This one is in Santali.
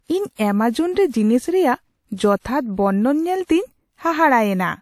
ᱤᱧ ᱮᱢᱚᱡᱚᱱ ᱨᱮ ᱡᱤᱱᱤᱥ ᱨᱮᱭᱟᱜ ᱡᱚᱛᱷᱟᱛ ᱵᱚᱨᱱᱚᱱ ᱧᱮᱞᱛᱮᱧ ᱦᱟᱦᱟᱲᱟᱜ ᱮᱱᱟ ᱾